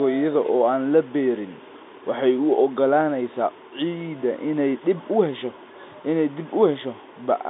iyada oo aan la beerin, waxay u oggolaanaysaa ciidda inay dib u hesho